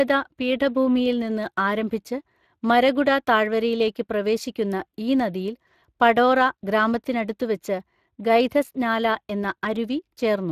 പീഠഭൂമിയിൽ നിന്ന് ആരംഭിച്ച് മരഗുഡ താഴ്വരയിലേക്ക് പ്രവേശിക്കുന്ന ഈ നദിയില്‍ പടോറ ഗ്രാമത്തിനടുത്തുവച്ച് ഗൈധസ് നാല എന്ന അരുവി ചേർന്നു.